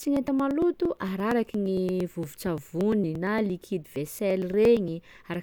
gny enta maloto araraky gny vovon-tsavony na liquide vaisselle regny